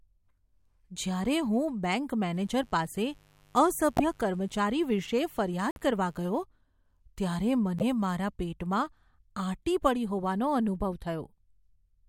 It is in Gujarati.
જ્યારે હું બેંક મેનેજર પાસે અસભ્ય કર્મચારી વિશે ફરિયાદ કરવા ગયો ત્યારે મને મારા પેટમાં આંટી પડી હોવાનો અનુભવ થયો.